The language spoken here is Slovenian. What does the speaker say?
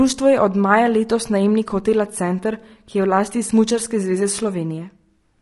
Društvo je od maja letos najemnik hotela Center, ki je v lasti Smučarske zveze Slovenije.